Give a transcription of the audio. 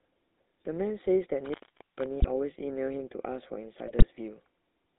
the man says that companies always email him to ask for the insider's view